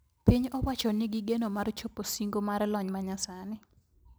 Piny owacho ni gi geno mar chopo singo mar lony manyasani